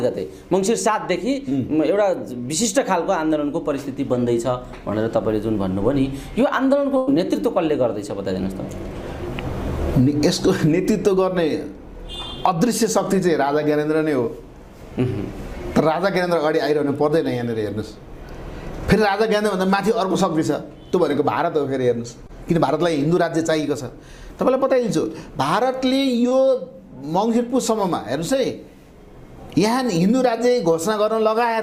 गते मङ्सिर सातदेखि एउटा विशिष्ट खालको आन्दोलनको परिस्थिति बन्दैछ भनेर तपाईँले जुन भन्नुभयो नि यो आन्दोलनको नेतृत्व कसले गर्दैछ बताइदिनुहोस् त यसको नेतृत्व गर्ने अदृश्य शक्ति चाहिँ राजा ज्ञानेन्द्र नै हो तर राजा ज्ञानेन्द्र अगाडि आइरहनु पर्दैन यहाँनिर हेर्नुहोस् फेरि राजा ज्ञानेन्द्रभन्दा माथि अर्को शक्ति छ त्यो भनेको भारत हो फेरि हेर्नुहोस् किन भारतलाई हिन्दू राज्य चाहिएको छ तपाईँलाई बताइदिन्छु भारतले यो मङ्सिरपुरसम्ममा हेर्नुहोस् है यहाँ हिन्दू राज्य घोषणा गर्न लगाएर